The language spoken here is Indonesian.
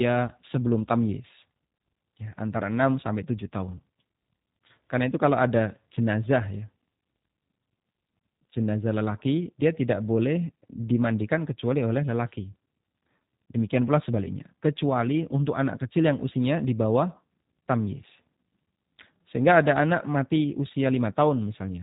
usia sebelum tamyiz. Ya, antara 6 sampai 7 tahun. Karena itu kalau ada jenazah ya, jenazah lelaki, dia tidak boleh dimandikan kecuali oleh lelaki. Demikian pula sebaliknya, kecuali untuk anak kecil yang usianya di bawah tamyiz. Sehingga ada anak mati usia 5 tahun misalnya.